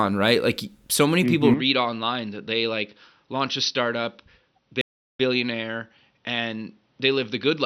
right? Like so many people mm-hmm. read online that they like launch a startup, they billionaire and they live the good